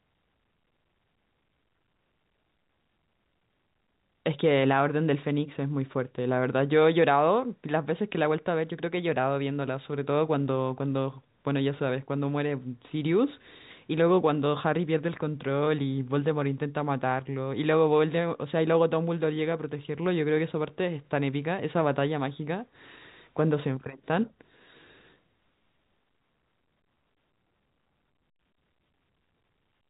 Es que la Orden del Fénix es muy fuerte, la verdad. Yo he llorado, las veces que la he vuelto a ver, yo creo que he llorado viéndola, sobre todo cuando, cuando, bueno, ya sabes, cuando muere Sirius y luego cuando Harry pierde el control y Voldemort intenta matarlo y luego Voldemort, o sea, y luego Dumbledore llega a protegerlo, yo creo que esa parte es tan épica, esa batalla mágica cuando se enfrentan.